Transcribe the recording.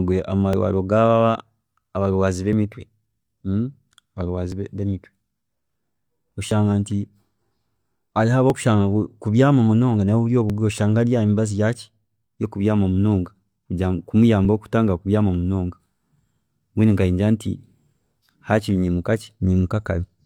amarwaariro gaabo abarwaazi bemitwe, abarwaazi bemitwe oshanga nti hariho abu orikushanga nti kurwaara munonga nabwe noburwiire oshanga ari ahamibazi yaaki, yokubyaama munonga, kumuyambaho kumutangira kugira ngu atakabyaama munonga, mbwenu nkanye ningira nti hakiri nyimuka kare